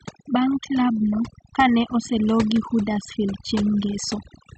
bang' klab no kane oselo gi Huddersfield chieng' ngeso